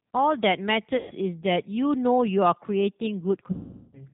all that matters is that you know you're creating good